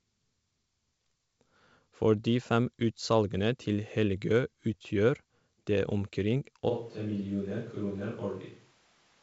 For de fem utsalgene til Helgø utgjør det omkring 8 millioner kroner årlig.